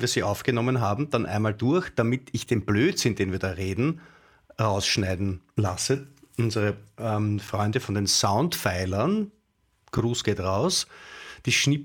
wir sie aufgenommen haben, dann einmal durch, damit ich den Blödsinn, den wir da reden, rausschneiden lasse. Unsere ähm, Freunde von den Soundpfeilern, Gruß geht raus, die schnippeln